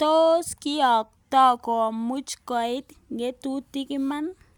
Tos kiotok komuchi koek ngatutirt iman?